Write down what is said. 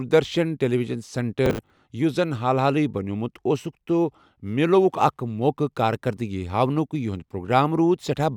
Doordarshan television centre, یُس زن حال حالے بنوومُت اوسکھ، تہٕ مِلیاووُکھ اَکھ موقع کارکردگی ہاونُک یہُند پروگرام روٗد سؠٹھاہ